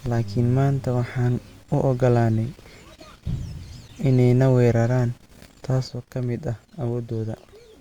Laakin maanta waxaan u ogolaanay inay na weeraraan, taasoo ka mid ah awoodooda.